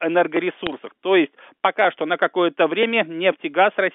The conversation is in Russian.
энергоресурсах. То есть пока что на какое-то время нефть и газ